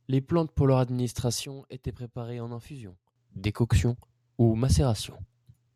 les plantes pour leur administration étaient préparées en infusion, décoction ou macération.